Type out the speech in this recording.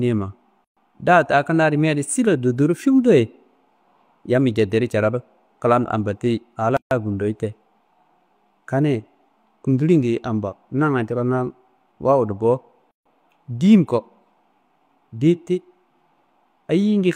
niyima, da ta kuna rima adi sila duduru fuwuda ye yammiyi cederu caradu klan ambateyi, a la gundoye te. Kaniyi kundulingu ye ampa, nangan coron na wawudu bo. Diyin ko, diyi ti eyinguye